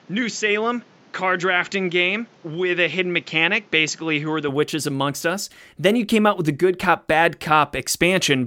New Salem card drafting game with a hidden mechanic, basically, who are the witches amongst us. Then you came out with the good cop, bad cop expansion,